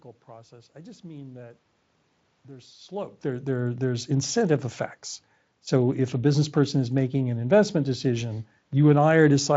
process. I just mean that there's slope, there, there, there's incentive effects. So if a business person is making an investment decision, you and I are